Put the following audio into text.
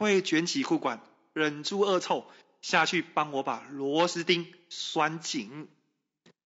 会卷起裤管，忍住恶臭下去帮我把螺丝钉拴紧？